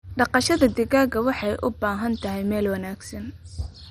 Dhaqashada digaaga waxay u baahan tahay meel wanaagsan.